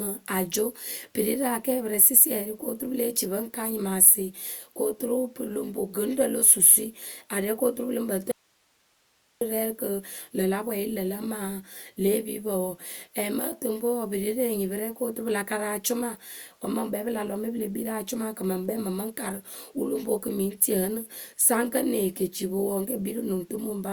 ajo pǝ ri rǝ akɛɛpǝ rɛ sɩsiɛrɩ kotu pǝ lée ci pɨ ŋ kaŋ nyɩmaasɩ ko turu pɨ lǝŋ pu gɨŋrǝ lo susui aɖɛ kotu pɨ lǝǝ pǝ tǝǝnɨ rɛ kɨ ŋlǝ la pwɩyɩ la maa lě epipǝ wǝǝ, ɛɛ mɨ ǝtɨŋpwe wǝǝ, pǝ ri rǝ enyipǝ rɛ koturu pɨ la karǝ acʊma wǝ́ ŋmɨ ŋkpɛ pɨ la lɔ mɨ pɨ le kpii rǝ acʊma kɨ ŋmǝ ŋkpɛ ŋmǝ mɨ ŋ́ karǝ wǝ lǝŋ poŋ kɨ ŋmɨ ŋ́ tii ǝnǝ. Saŋ kǝ́ ŋ́ nee ke ci pǝ wǝǝ, ŋ́ ke kpìi rǝ nuŋtumu